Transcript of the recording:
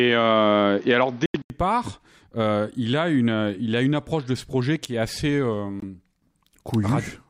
Et, alors, dès départ, il, a une, il a une approche de ce projet qui est assez... Couillue.